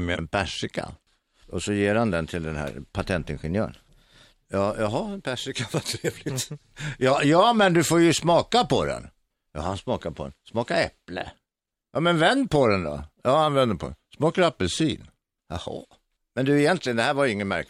med en persika och så ger han den till den här patentingenjören. Ja, jaha, en persika, vad trevligt. Ja, ja, men du får ju smaka på den. Ja, han smakar på den. Smaka äpple. Ja, men vänd på den då. Ja, han vänder på den. Smakar apelsin. Jaha. Men du, egentligen, det här var ju inget